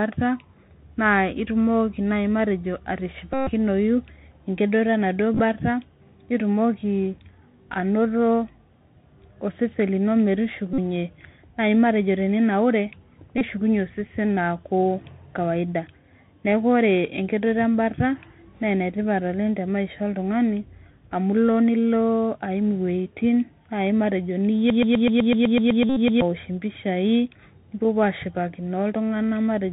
embarta naa itumoki nai matejo atishipakinoyu enkedoto enaduo barta, nitumoki anoto osesen lino metushukunye nai matejo teninaure neshukunye osesen aaku kawaida. Neeku ore enkedoto embarta nee ene tipat oleng' te maisha oltung'ani amu ilo nilo iwueitin nai matejo niyeu aawosh impishai, nipopuo aashipakino oltung'anak